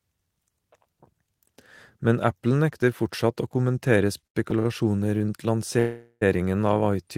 Men Apple nekter fortsatt å kommentere spekulasjoner rundt lanseringen av